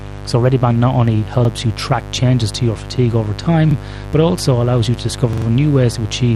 So ReadyBand not only helps you track changes to your fatigue over time, but also allows you to discover new ways to achieve